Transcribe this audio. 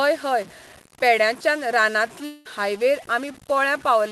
हय हय पेड्यांच्यान रानांतल्यान हायवेर आमी पोळ्यां पावल्ले